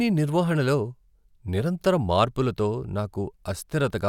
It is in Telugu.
నిర్వహణలో నిరంతర మార్పులతో నాకు అస్థిరతగా